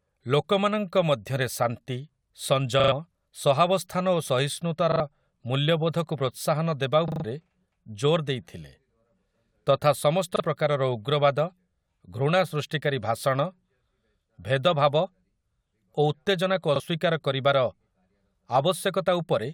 ଲୋକମାନଙ୍କ ମଧ୍ୟରେ ଶାନ୍ତି, ସଂଯମ, ସହାବସ୍ଥାନ ଓ ସହିଷ୍ଣୁତାର ମୂଲ୍ୟବୋଧକୁ ପ୍ରୋତ୍ସାହନ ଦେବା ଉପରେ ଜୋର ଦେଇଥିଲେ ତଥା ସମସ୍ତ ପ୍ରକାରର ଉଗ୍ରବାଦ, ଘୃଣା ସୃଷ୍ଟିକାରୀ ଭାଷଣ, ଭେଦଭାବ ଓ ଉତ୍ତେଜନାକୁ ଅସ୍ୱୀକାର କରିବାର ଆବଶ୍ୟକତା ଉପରେ